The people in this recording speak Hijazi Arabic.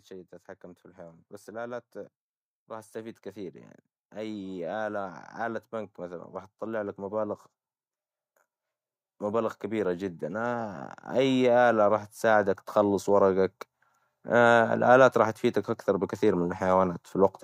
شي إذا انت اتحكمت في الحيوانات، بس الآلات، راح استفيد كثير يعني، أي آلة راح تطلعلك مبالغ، مبالغ كبيرة جداً، أي آلة راح تساعدك تخلص ورقك، الآلات راح تفيدك أكثر بكثير من الحيوانات في الوقت